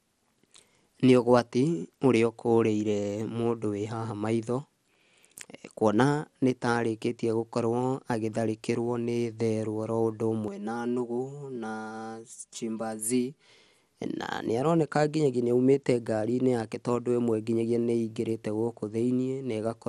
Nĩ ũgwati ũrĩa ũkũrĩire mũndũ wĩhaha maitho, kuona nĩta arĩkĩtie gũkorwo agĩtharĩkĩrwo nĩ therũ oro ũndũ ũmwe na nũgũ na chimpanzee na nĩaroneka nginyagia nĩ aumĩte ngari-inĩ yake, tondũ ĩmwe nginyagia nĩingĩrĩte gũkũ thĩiniĩ nĩ ĩgakorwo